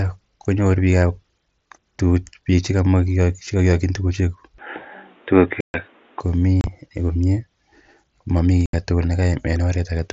konyori bikab tukuk bik chekomoi chekokiyokin tukuk kwak komii komie momii kit nekaim en oret agetutuk.